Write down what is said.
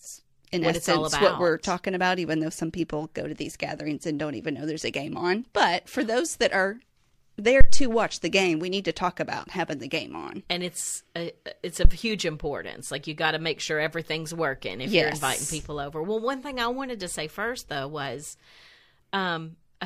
in what essence what we're talking about, even though some people go to these gatherings and don't even know there's a game on. But for those that are there to watch the game, we need to talk about having the game on. And it's a, it's of huge importance. Like you got to make sure everything's working if yes. you're inviting people over. Well, one thing I wanted to say first though was um, a